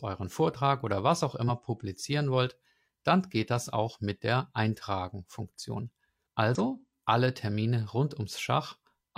euren Vortrag oder was auch immer publizieren wollt, dann geht das auch mit der Eintragen-Funktion. Also alle Termine rund ums Schach